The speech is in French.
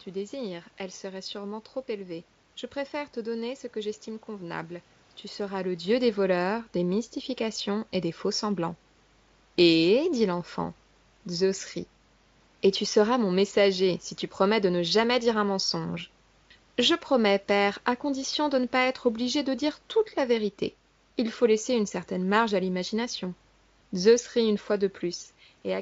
tu désires, elle serait sûrement trop élevée. Je préfère te donner ce que j'estime convenable, tu seras le dieu des voleurs, des mystifications et des faux-semblants. Et, dit l'enfant, Zeus rit. Et tu seras mon messager si tu promets de ne jamais dire un mensonge. Je promets, père, à condition de ne pas être obligé de dire toute la vérité. Il faut laisser une certaine marge à l'imagination. Zeus rit une fois de plus, et